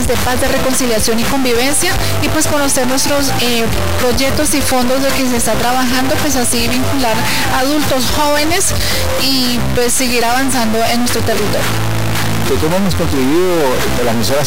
de paz, de reconciliación y convivencia y pues conocer nuestros eh, proyectos y fondos de que se está trabajando, pues así vinculados adultos jóvenes y pues seguir avanzando en nuestro territorio. Que cómo hemos contribuido a las emisoras